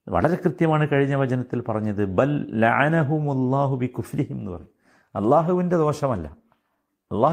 വളരെ കൃത്യമാണ് കഴിഞ്ഞ വചനത്തിൽ പറഞ്ഞത് ബൽ ലഅനഹും അള്ളാഹു ബി കുഫ്രിഹിം എന്ന് പറയും അള്ളാഹുവിൻ്റെ ദോഷമല്ല